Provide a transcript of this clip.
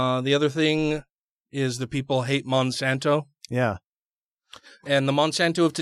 the other thing is the people hate Monsanto. Yeah. And the Monsanto of